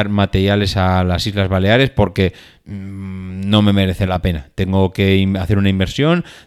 materiales a las Islas Baleares porque mm, no me merece la pena. Tengo que hacer una inversión,